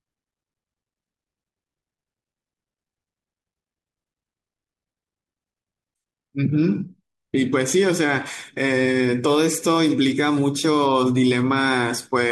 Ujú. Y pues sí, o sea, eh, todo esto implica muchos dilemas,